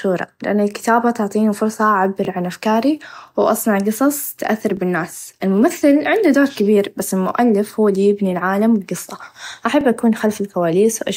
مشهوره لإن الكتابه تعطيني فرصه أعبر عن أفكاري و أصنع قصص تأثر بالناس الممثل عنده دور كبير بس المؤلف هو بيبني العالم بقصه أحب أكون خلف الكواليس و